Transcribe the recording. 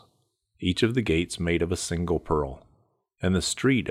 each of the gates made of a single pearl. And the street of